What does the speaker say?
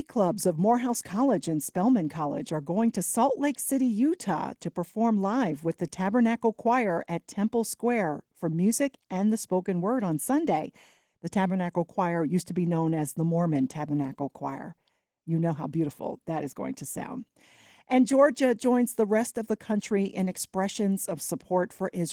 clubs of Morehouse College and Spelman College are going to Salt Lake City, Utah to perform live with the Tabernacle Choir at Temple Square for music and the spoken word on Sunday. The Tabernacle Choir used to be known as the Mormon Tabernacle Choir. You know how beautiful that is going to sound. And Georgia joins the rest of the country in expressions of support for